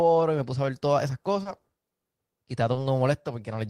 foros, y me puse a ver todas esas cosas y estaba todo el mundo molesto porque no les